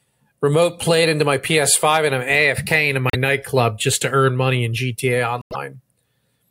remote played into my PS5 and I'm AFK in my nightclub just to earn money in GTA Online,